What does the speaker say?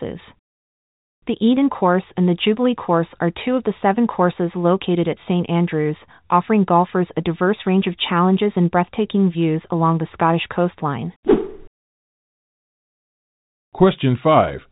courses. The Eden Course and the Jubilee Course are two of the seven courses located at St. Andrews, offering golfers a diverse range of challenges and breathtaking views along the Scottish coastline. Question 5